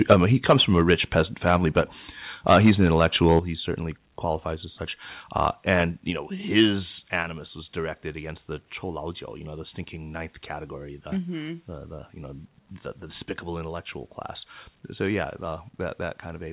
I um, mean, he comes from a rich peasant family, but uh, he's an intellectual. He certainly qualifies as such. Uh, and you know, his animus was directed against the chou laojiu, you know, the stinking ninth category, the, mm-hmm. the, the you know the, the despicable intellectual class. So yeah, the, that that kind of